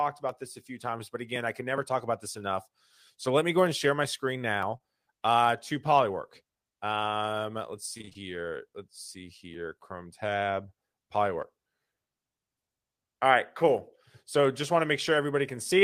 talked about this a few times, but again, I can never talk about this enough. So let me go and share my screen now uh, to Polywork. Um, let's see here. Let's see here. Chrome tab, Polywork. All right, cool. So just want to make sure everybody can see